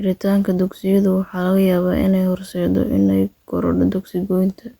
Xiritaanka dugsiyadu waxa laga yaabaa inay horseeddo inay korodho dugsi-goynta.